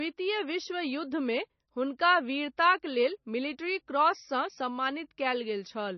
द्वितीय विश्व युद्धमे, हुनका वीरताक लेल मिलिट्री क्रॉससँ सम्मानित कयल गेल छल।